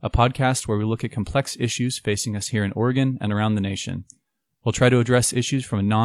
a podcast where we look at complex issues facing us here in Oregon and around the nation. We'll try to address issues from a